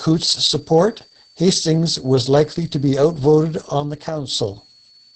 Coote's support, Hastings was likely to be outvoted on the Council.